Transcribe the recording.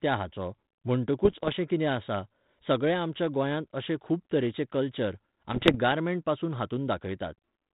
त्या हाचो, म्हणटकूच अशें कितें आसा, सगळ्या आमच्या गोंयांत अशें खूब तरेचें कल्चर, आमचें गॉर्मेंटपासून हातूंत दाखयतात.